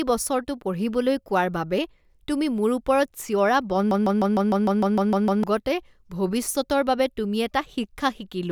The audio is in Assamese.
বছৰটো পঢ়িবলৈ কোৱাৰ বাবে তুমি মোৰ ওপৰত চিঞৰা বন্ধ লগতে ভৱিষ্যতৰ বাবে তুমি এটা শিক্ষা শিকি